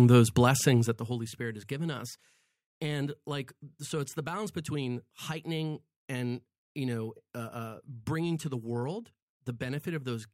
those blessings that the holy spirit has given us and like so it's the balance between heightening and you know uh, uh, bringing to the world the benefit of those